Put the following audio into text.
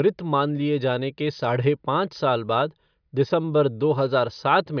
मृत मान लिए जाने के साढ़े पांच साल बाद, दिसंबर दो हजार सात में